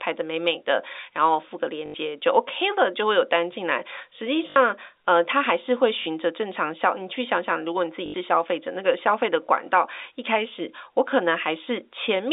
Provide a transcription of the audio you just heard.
拍的美美的，然后附个链接就 OK 了，就会有单进来。实际上，呃，他还是会循着正常消。你去想想，如果你自己是消费者，那个消费的管道一开始，我可能还是前面